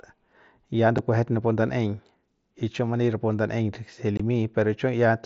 y ya ndukuejet napu ndanꞌeiñ y chu many rapu ndanꞌeiñ re se limy pero chu ya